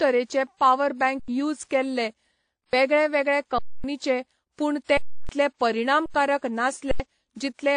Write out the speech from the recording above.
तरेचे power bank use केल्ले वेगळेवेगळे कंपनीचे पूण ते इतले परिणामकारक नासले जितले